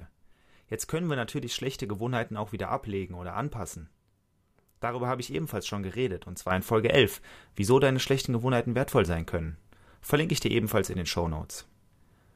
Jetzt können wir natürlich schlechte Gewohnheiten auch wieder ablegen oder anpassen. Darüber habe ich ebenfalls schon geredet, und zwar in Folge 11, wieso deine schlechten Gewohnheiten wertvoll sein können. Verlinke ich dir ebenfalls in den Show Notes.